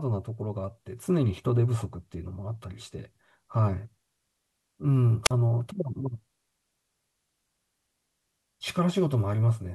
ドなところがあって、常に人手不足っていうのもあったりして、はい。うん、あの、ただ、まあ力仕事もありますね。